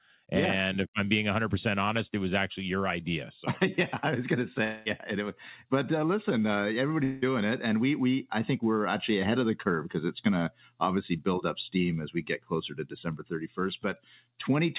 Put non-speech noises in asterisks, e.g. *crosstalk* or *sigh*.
and yeah. if I'm being 100% honest, it was actually your idea. So *laughs* yeah, I was going to say yeah. but uh, listen, uh, everybody's doing it, and we we I think we're actually ahead of the curve because it's going to obviously build up steam as we get closer to December 31st. But 2020,